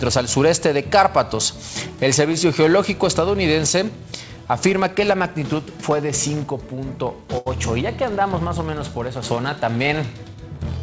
al sureste de Cárpatos. El Servicio Geológico estadounidense afirma que la magnitud fue de 5.8. Y ya que andamos más o menos por esa zona, también